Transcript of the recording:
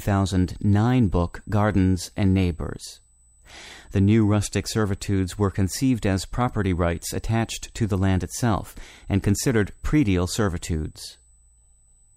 2009 book, Gardens and Neighbors. The new rustic servitudes were conceived as property rights attached to the land itself and considered predial servitudes.